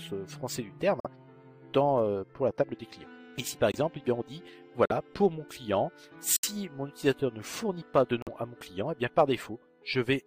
français du terme hein, dans, pour la table des clients. ici par exemple, eh bien, on dit, voilà, pour mon client, si mon utilisateur ne fournit pas de nom à mon client, eh bien par défaut, je vais